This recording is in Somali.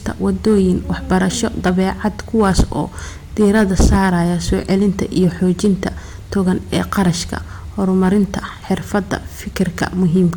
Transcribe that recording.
wadooyin waxbarasho 'dabeecad', kuwaas oo diiradda saaraya soo celinta iyo xoojinta togan ee kharashka horumarinta xirfadaha fekerka muhiimka